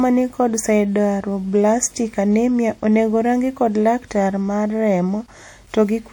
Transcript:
manikod sideroblastic anemia onego orangi kod laktar mar remo to gikwer